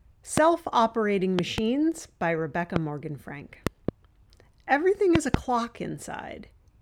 Self Operating Machines by Rebecca Morgan Frank. Everything is a clock inside,